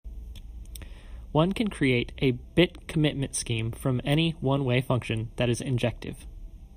One can create a bit-commitment scheme from any one-way function that is injective.